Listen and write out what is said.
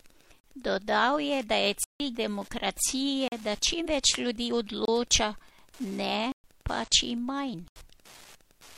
Dodal je, da je cilj demokracije, da čim več ljudi odloča, ne pa čim manj.